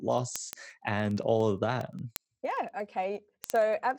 loss, and all of that? Yeah. Okay. So